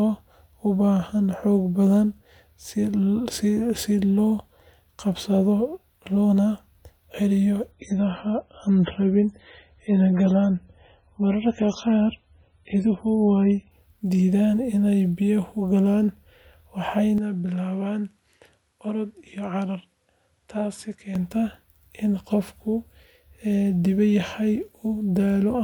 u baahan xoog badan si loo qabsado loona celiyo idaha aan rabin inay galaan. Mararka qaar iduhu way diidaan inay biyaha galaan, waxayna bilaabaan orod iyo carar, taasoo keenta in qofka dibinaya uu daalo